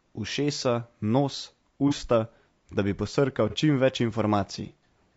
ušesa, nos, usta, da bi posrkal čim več informacij.